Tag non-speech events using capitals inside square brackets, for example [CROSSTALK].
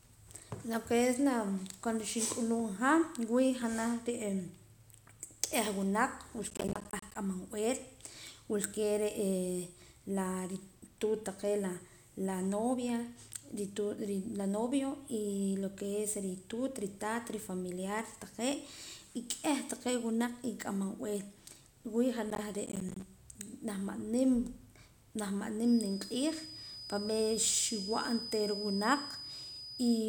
Lo que es la cuando xink'uluum ha wii' junaj [HESITATION] k'ih winaq wilkee' naq ahk'amalb'ee wulkee' [HESITATION] la rituut taqee' la novia rituut la novio y lo que es rituut taat rifamiliar taqee' y k'ih taqee' winaq k'amanb'ee wii' janaj re' janaj ma' nim janaj ma' nim nim q'iij pa' meer xiwa'a oontera winaq y